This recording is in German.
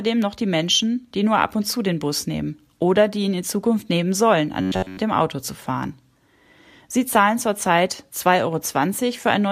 noch die Menschen, die nur ab und zu den Bus nehmen oder die ihn in Zukunft nehmen sollen, anstatt mit dem Auto zu fahren. Sie zahlen zurzeit 2,20 Euro für ein